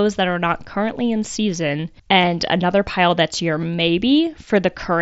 that are not currently in season and another pile that's your maybe for the current